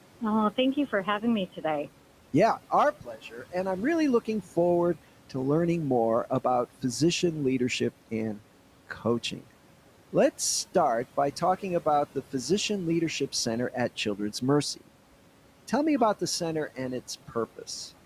Oh, thank you for having me today. Yeah, our pleasure. And I'm really looking forward to learning more about physician leadership and coaching. Let's start by talking about the Physician Leadership Center at Children's Mercy. Tell me about the center and its purpose.